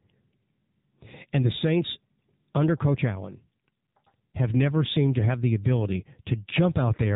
And the Saints, under Coach Allen, have never seemed to have the ability to jump out there